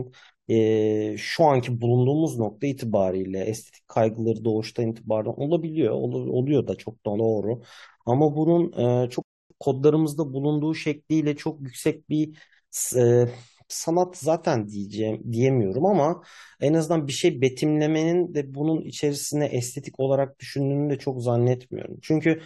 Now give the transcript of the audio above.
e, şu anki bulunduğumuz nokta itibariyle estetik kaygıları doğuştan itibaren olabiliyor. Olu- oluyor da çok da doğru. Ama bunun e, çok kodlarımızda bulunduğu şekliyle çok yüksek bir s- e, sanat zaten diyeceğim diyemiyorum ama en azından bir şey betimlemenin de bunun içerisine estetik olarak düşündüğünü de çok zannetmiyorum. Çünkü